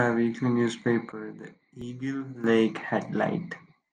a weekly newspaper, the "Eagle Lake Headlight".